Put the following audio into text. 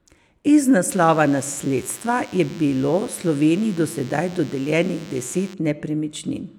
Iz naslova nasledstva je bilo Sloveniji do sedaj dodeljenih deset nepremičnin.